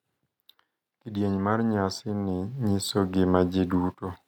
Kidieny mar nyasi ni nyiso gima ji duto,